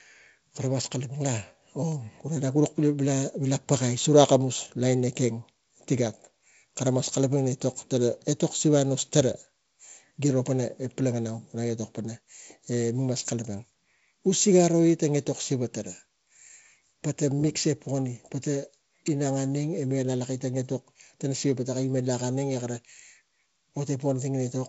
mas kalapang ong nak vuk vila pagai sura akamus lain ekeng kara mas kalapang kuus pana etok nos tara giro pana etok mi aigok tana e mik mas kalapang usig aroi tang etok siva tara pata mix sa pata inang auneng e alimi kara etok tara e tara i gi pe lak tang etok